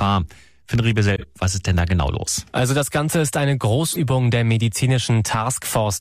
Gefahr. Finn Riebesel, was ist denn da genau los? Also das Ganze ist eine Großübung der medizinischen Taskforce